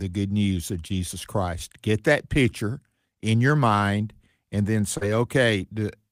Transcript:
the good news of Jesus Christ. Get that picture in your mind and then say, okay,